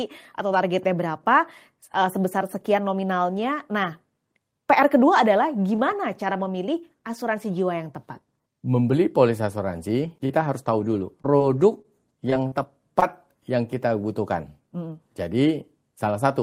atau targetnya berapa, e, sebesar sekian nominalnya. Nah PR kedua adalah gimana cara memilih asuransi jiwa yang tepat. Membeli polis asuransi, kita harus tahu dulu produk yang tepat yang kita butuhkan. Mm. Jadi salah satu